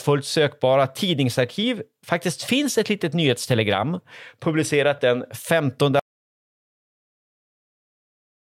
fullt sökbara tidningsarkiv faktiskt finns ett litet nyhetstelegram publicerat den 15